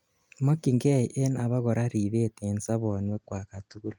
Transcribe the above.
mokyingei en abakora ribet en sobonwekwak katugul